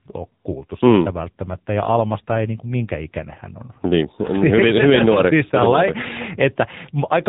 ole kuultu mm. sieltä välttämättä, ja Almasta ei niin kuin minkä ikäinen hän on. Niin, hyvin, hyvin siis nuori. siis hyvin nuori. Että aika